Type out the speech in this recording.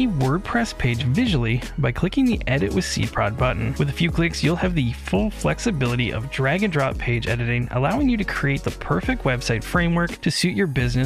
WordPress page visually by clicking the edit with SeedProd" button. With a few clicks, you'll have the full flexibility of drag and drop page editing, allowing you to create the perfect website framework to suit your business